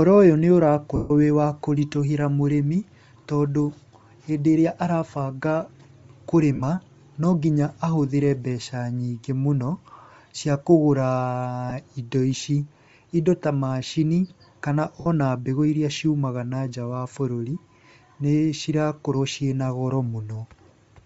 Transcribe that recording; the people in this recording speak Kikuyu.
ũyũ nĩ ũrakorwo wiwa kũritũhĩra mũrĩmi tondũ hĩndĩ ĩrĩa arabanga kũrĩma no nginya ahũthĩre mbeca nyingĩ mũno cia kũgũra indo ici. Indo ta macini kana ona mbegũ iria ciumaga nanja wa bũrũri nĩ cirakorwo ciĩ na goro mũno.